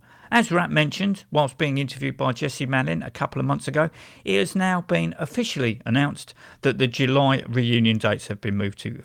as Rat mentioned, whilst being interviewed by Jesse Malin a couple of months ago, it has now been officially announced that the July reunion dates have been moved to